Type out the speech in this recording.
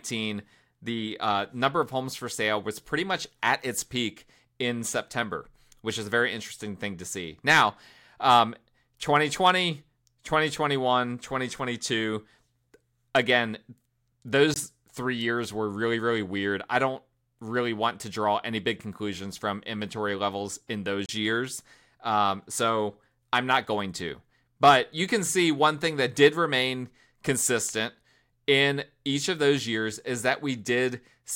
the uh, number of homes for sale was pretty much at its peak in September, which is a very interesting thing to see. Now, um, 2020, 2021, 2022, again, those three years were really, really weird. I don't really want to draw any big conclusions from inventory levels in those years. Um, so I'm not going to. But you can see one thing that did remain consistent in each of those years is that we did